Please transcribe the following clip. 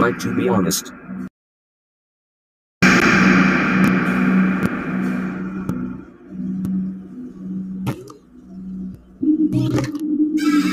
like to be honest. Thank you.